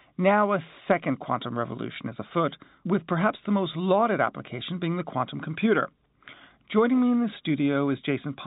Now, a second quantum revolution is afoot, with perhaps the most lauded application being the quantum computer. Joining me in the studio is Jason